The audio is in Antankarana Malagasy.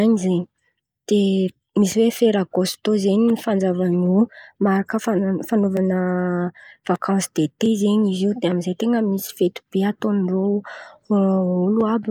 zen̈y, dia misy hoe freragôstô zen̈y fanjavan-drô marika fana- fanaovana vakansy dete zen̈y izy io dia amin'izay ten̈a misy fety be ataondrô olo àby